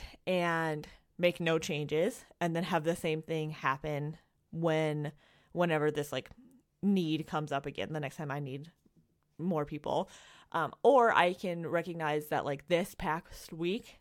and make no changes, and then have the same thing happen when, whenever this like need comes up again, the next time I need more people. Um, or I can recognize that like this past week